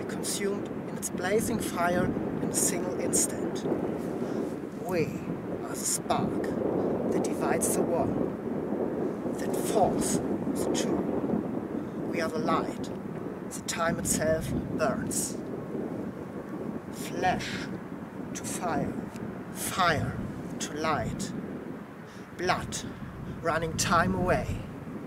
be consumed in its blazing fire in a single instant. We are the spark that divides the one, that force the two. We are the light the time itself burns. flesh to fire, fire to light, blood running time away,